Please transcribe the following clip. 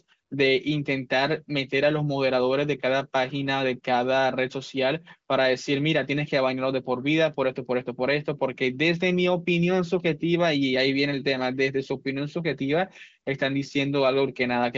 de intentar meter a los moderadores de cada página, de cada red social, para decir, mira, tienes que bañarlo de por vida, por esto, por esto, por esto, porque desde mi opinión subjetiva, y ahí viene el tema, desde su opinión subjetiva, están diciendo algo que nada que